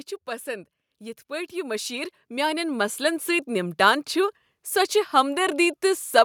چھ پسند یتھ پٲٹھۍ یہ مشیر میانین مسلن سۭتۍ نمٹان چھ۔ سۄ چھےٚ ہمدردی تہٕ